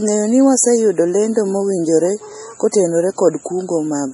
ng'eyo ni waseyudo lendo mowinjore kotenore kod kungo magwa